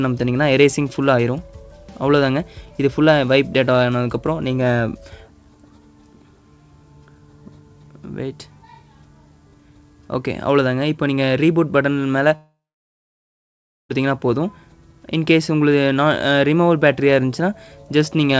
அமுத்துனிங்கன்னா erasing ஃபுல்லாக ஆயிரும் அவ்வளோதாங்க இது ஃபுல்லாக வைப் டேட்டா ஆனதுக்கப்புறம் நீங்கள் வெயிட் ஓகே அவ்வளோதாங்க இப்போ நீங்கள் ரீபூட் பட்டன் மேலே கொடுத்தீங்கன்னா போதும் இன்கேஸ் உங்களுக்கு நான் ரிமூவல் பேட்டரியாக இருந்துச்சுன்னா ஜஸ்ட்